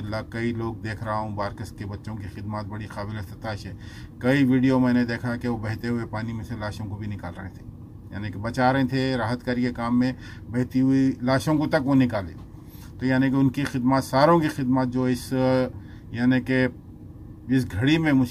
कई लोग देख रहा हूँ बारकस के बच्चों की खिदमत बड़ी काबिल सताश है कई वीडियो मैंने देखा कि वो बहते हुए पानी में से लाशों को भी निकाल रहे थे यानी कि बचा रहे थे राहत करिए काम में बहती हुई लाशों को तक वो निकाले तो यानी कि उनकी खिदमत सारों की खिदमत जो इस यानी कि इस घड़ी में